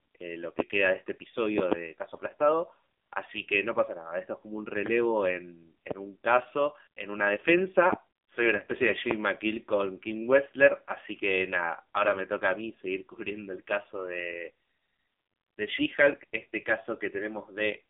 eh, lo que queda de este episodio de Caso Aplastado. Así que no pasa nada, esto es como un relevo en, en un caso, en una defensa, soy una especie de Jim McKill con Kim Wessler, así que nada, ahora me toca a mí seguir cubriendo el caso de, de She-Hulk, este caso que tenemos de